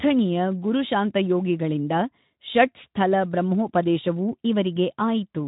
ಅಥಣಿಯ ಗುರುಶಾಂತಯೋಗಿಗಳಿಂದ ಷಟ್ ಸ್ಥಲ ಬ್ರಹ್ಮೋಪದೇಶವೂ ಇವರಿಗೆ ಆಯಿತು.